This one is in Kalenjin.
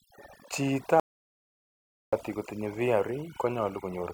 Chiitagetul neibwote kotinye VRE konyolu konyor